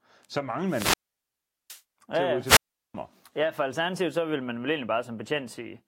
Så manglede til, ja, ja. til hammer. Ja, for alternativt så ville man vel egentlig bare som betjent sige,